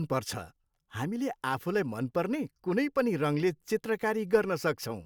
पर्छ। हामीले आफूलाई मनपर्ने कुनै पनि रङले चित्रकारी गर्न सक्छौँ।